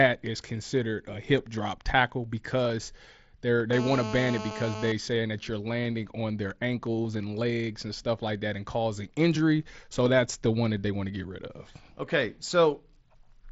That is considered a hip drop tackle because they they want to ban it because they saying that you're landing on their ankles and legs and stuff like that and causing injury. So that's the one that they want to get rid of. Okay, so